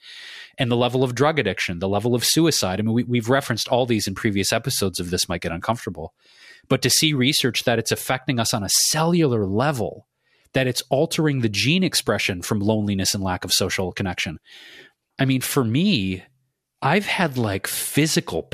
And the level of drug addiction, the level of suicide. I mean, we, we've referenced all these in previous episodes of This Might Get Uncomfortable. But to see research that it's affecting us on a cellular level, that it's altering the gene expression from loneliness and lack of social connection. I mean, for me, I've had like physical